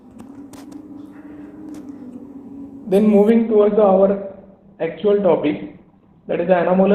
Then moving towards the, our actual topic that is anomalous